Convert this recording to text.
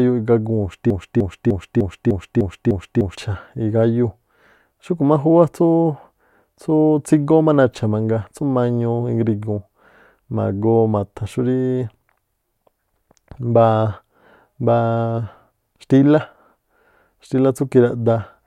jayuuꞌ igaguu̱n xtílá nacha̱ igáyúu̱. Xúꞌkhu̱ má júwá tsúú tsígóó má nacha̱ mangaa, tsú mañuu ngriguu̱n mago̱o̱ ma̱tha̱ xúríí mbáá mbáá xtílá tsú kiraꞌdaa